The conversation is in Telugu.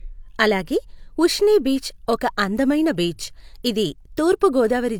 అలాగే ఉశ్ని బీచ్ ఒక అందమైన బీచ్. ఇది తూర్పు గోదావరి